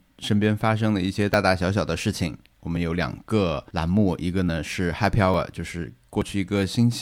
身边发生的一些大大小小的事情。我们有两个栏目，一个呢是 Happy Hour，就是过去一个星期